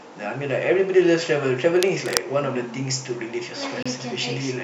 ya I mean like everybody loves travel travelling is like one of the things to relieve your stress especially